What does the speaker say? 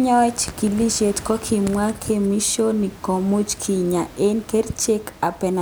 chikilishet kokimwa gemishoni komuch kinya eng kerichek kap